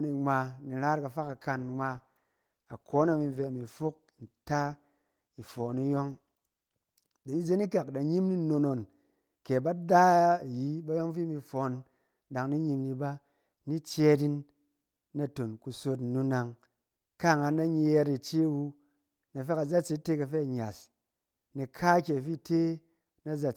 e ngma, ni ra yit kafa kakan ngma, akone yɔng fin in fɛ in fok nta ifɔn iyɔng. Ni zen ikak da nyim ni nnon ngɔn, kɛ bada ayi bayɔng fi i mi fɔn dan ni nyim ni ba, ni cɛɛt yit naton kusot nnu nang, kaangan na nye yɛɛt ni ce wu, na fɛ kazatse ka te kafɛ nnyas, nɛk kaakyɛ fi i te nazatse